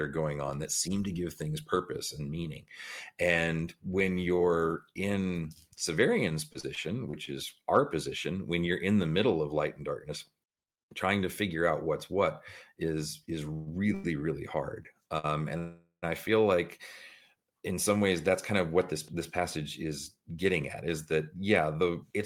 are going on that seem to give things purpose and meaning. And when you're in Severian's position, which is our position, when you're in the middle of light and darkness, trying to figure out what's what is is really really hard. Um, and I feel like in some ways that's kind of what this this passage is getting at is that yeah the it's